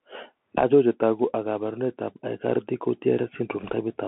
Achon chetogu ak kaborunoik ab Aicardi Goutieres syndrome taipit